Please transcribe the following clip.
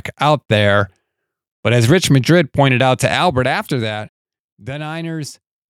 out there. But as Rich Madrid pointed out to Albert after that, the Niners